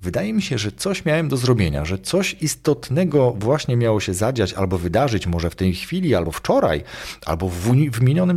Wydaje mi się, że coś miałem do zrobienia, że coś istotnego właśnie miało się zadziać albo wydarzyć, może w tej chwili, albo wczoraj, albo w, w minionym